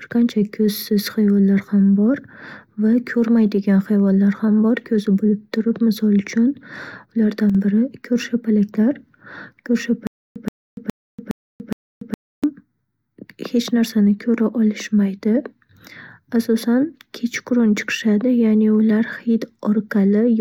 qancha ko'zsiz hayvonlar ham bor va ko'rmaydigan hayvonlar ham bor ko'zi bo'lib turib. Misol uchun, ulardan biri ko'rshapalaklar. Ko'rshapalaklar hech narsani ko'ra olishmaydi. Asosan, kechqurun chiqishadi ya'ni ular hid orqali